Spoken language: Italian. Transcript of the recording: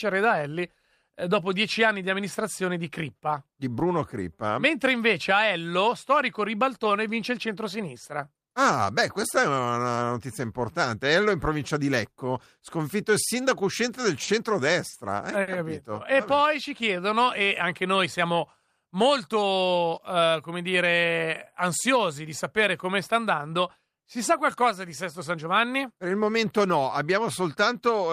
da Elli eh, dopo dieci anni di amministrazione di Crippa. Di Bruno Crippa. Mentre invece a Ello, storico ribaltone, vince il centro-sinistra. Ah, beh, questa è una notizia importante. Ello in provincia di Lecco, sconfitto il sindaco uscente del centrodestra. Hai, Hai capito? capito? E poi ci chiedono, e anche noi siamo molto, eh, come dire, ansiosi di sapere come sta andando si sa qualcosa di Sesto San Giovanni? Per il momento no, abbiamo soltanto